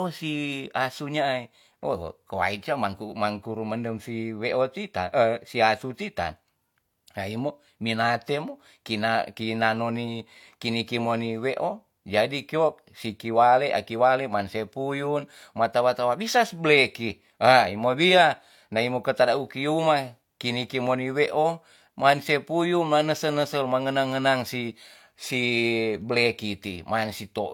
si asu nyaai o wo kowai sia mangku mangku rumendem si weo ti ta e si asu ti taai mo minatemo kina kinanoni kinikemoni weo jadi kio siki wale aki wale man se puyun ma tawar tawar wisa bleki rai mo me wia naimo keta da akiuma kini kemoni weo man se puyun manesel nesel mangenang ngenang si- si blaki ti man si tou